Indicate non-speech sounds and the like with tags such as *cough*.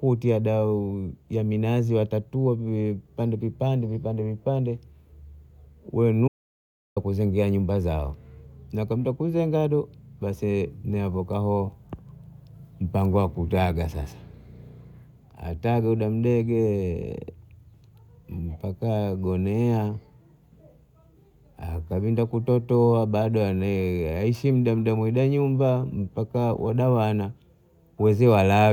uti ya dau ya minazi watatua vipande vipande vipande, wainua kuzengea nyumba zao na kyimba kuzengado basi nevakahao mpango wa kutaga sasa *noise* ataga uda mdege *hesitation* mpaka gonea *noise* akwenda kutotoa bado ane aishi muda muda nyumba mpaka wada wana wazae walawe.